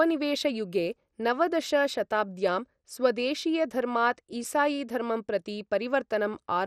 उपनिवेशयुगे, नवदश शताब्द्यां स्वदेशीयधर्मात् ईसायीधर्मं प्रति परिवर्तनम्